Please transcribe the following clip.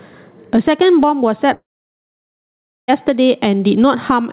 a second bomb was set yesterday and did not harm